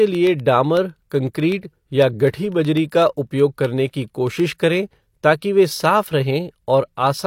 लिए डामर, कंक्रीट, या गठी बजरी का उपयोग करने की कोशिश करें ताकि वे साफ रहें और